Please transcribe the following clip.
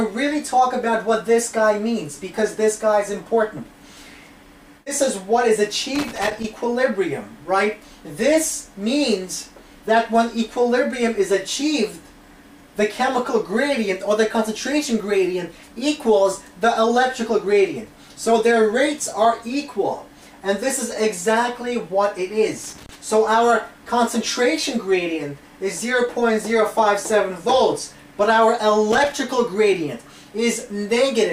to really talk about what this guy means, because this guy is important. This is what is achieved at equilibrium, right? This means that when equilibrium is achieved, the chemical gradient or the concentration gradient equals the electrical gradient. So their rates are equal. And this is exactly what it is. So our concentration gradient is 0.057 volts, but our electrical gradient is negative